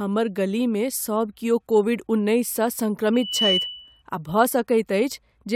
हमर गलीमे सब कियो कोविड उन्नैससँ सङ्क्रमित छथि आ भऽ सकैत अछि